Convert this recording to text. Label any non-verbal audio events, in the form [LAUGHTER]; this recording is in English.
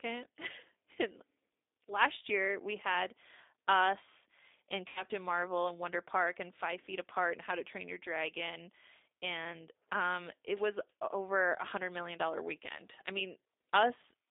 [LAUGHS] and last year we had Us and Captain Marvel and Wonder Park and Five Feet Apart and How to Train Your Dragon. And um, it was over a $100 million weekend. I mean, Us